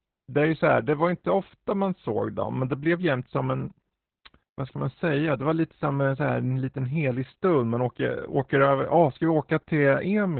det är ju så här, det var inte ofta man såg dem, men det blev jämt som en vad ska man säga, det var lite som en, så här, en liten helig stund, man åker, åker över, ja, ah, ska vi åka till Emil?